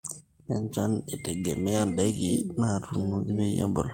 enchan eitegemea ndaiki natuunoki peyie ebulu